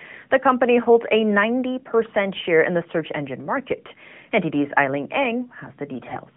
The company holds a 90% share in the search engine market. NTD's Eileen Eng has the details.